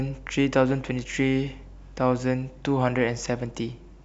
three thousand twenty three thousand two hundred and seventy